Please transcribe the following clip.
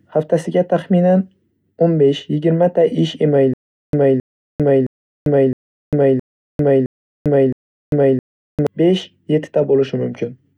Haftasiga taxminan o'n besh-yigirmata ish emailini besh-yettita bo‘lishi mumkin.